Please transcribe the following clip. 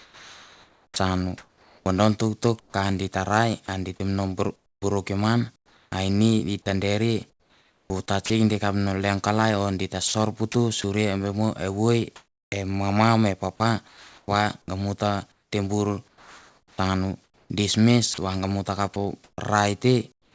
sauna vodon tuktuk ka di ta rai, di tem no burukim ngan a ini i ta deria bu tatsik di kap no leong kalai o di ta sor putu suria be mo evoi e mama ma e papa va nga mu te ta bur sauna dismiss va nga mu takap rai te